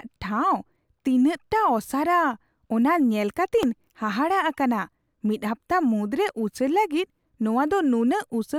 ᱴᱷᱟᱶ ᱛᱤᱱᱟᱹᱜ ᱴᱟ ᱚᱥᱟᱨᱟ, ᱚᱱᱟ ᱧᱮᱞ ᱠᱟᱛᱮᱧ ᱦᱟᱦᱟᱲᱟᱜ ᱟᱠᱟᱱᱟ ᱾ ᱢᱤᱫ ᱦᱟᱯᱛᱟ ᱢᱩᱫᱽᱨᱮ ᱩᱪᱟᱹᱲ ᱞᱟᱹᱜᱤᱫ ᱱᱚᱶᱟ ᱫᱚ ᱱᱩᱱᱟᱹᱜ ᱩᱥᱟᱹᱨᱟ